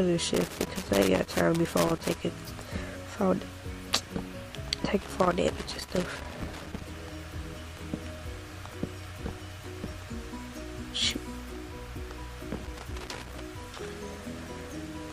do shift because I ain't got time before I take it fall it fall damage and stuff. Shoot.